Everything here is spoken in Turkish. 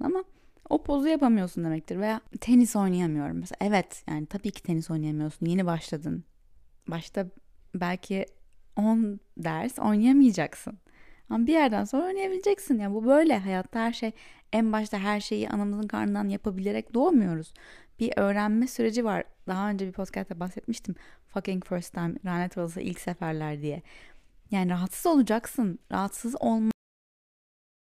ama o pozu yapamıyorsun demektir veya tenis oynayamıyorum mesela evet yani tabii ki tenis oynayamıyorsun yeni başladın başta belki 10 ders oynayamayacaksın ama bir yerden sonra öğrenebileceksin. Yani bu böyle hayatta her şey en başta her şeyi anamızın karnından yapabilerek doğmuyoruz. Bir öğrenme süreci var. Daha önce bir podcast'te bahsetmiştim. Fucking first time, lanet olası ilk seferler diye. Yani rahatsız olacaksın. Rahatsız olma